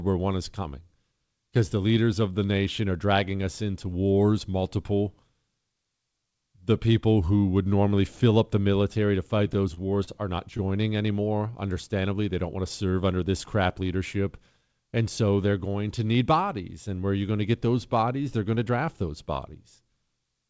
where one is coming. Because the leaders of the nation are dragging us into wars, multiple the people who would normally fill up the military to fight those wars are not joining anymore. Understandably, they don't want to serve under this crap leadership. And so they're going to need bodies. And where are you going to get those bodies? They're going to draft those bodies.